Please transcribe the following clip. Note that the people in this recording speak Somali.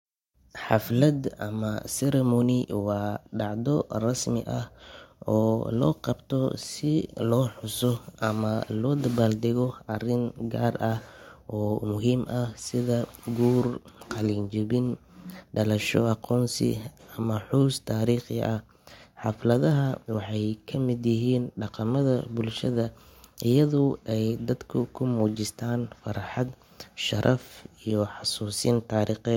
Xaflad ama ceremony waa dhacdo rasmi ah oo loo qabto si loo xuso ama loo dabaaldego arrin gaar ah oo muhiim ah sida guur, qalin-jabin, dhalasho, aqoonsi, ama xus taariikhi ah. Xafladaha waxay ka mid yihiin dhaqamada bulshada iyadoo ay dadka ku muujistaan farxad, sharaf iyo is-xasuusin taariikheed.